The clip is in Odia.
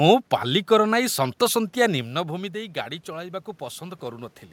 ମୁଁ ପାଲିକରନାଇ ସନ୍ତସନ୍ତିଆ ନିମ୍ନ ଭୂମି ଦେଇ ଗାଡ଼ି ଚଳାଇବାକୁ ପସନ୍ଦ କରୁନଥିଲି